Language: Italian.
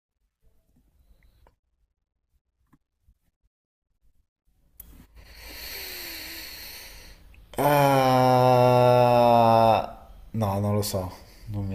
Ah, no, non lo so. Non